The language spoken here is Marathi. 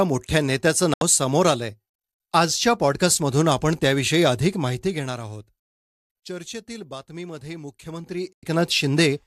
मोठ्या नेत्याचं नाव समोर आलंय आजच्या पॉडकास्टमधून आपण त्याविषयी अधिक माहिती घेणार आहोत चर्चेतील बातमीमध्ये मुख्यमंत्री एकनाथ शिंदे